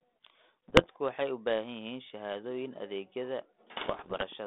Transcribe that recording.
Dadku waxay u baahan yihiin shahaadooyin adeegyada waxbarashada.